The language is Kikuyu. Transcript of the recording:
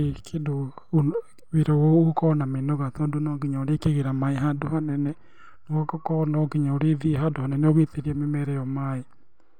kĩndũ wĩra ũgũkorwo na mĩnoga tondũ no nginya ũrĩkĩgĩĩra maĩ handũ hanene, ũguo gũkorwo no ngĩnya ũrĩthiĩ handũ hanene ũgĩitĩrĩria mĩmera ĩyo maĩ,